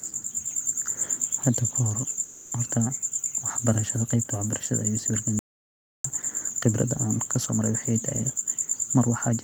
Horta qeybta wax barashadaa ayu sawirkan waxa an kasomare wexey tahay mar anigo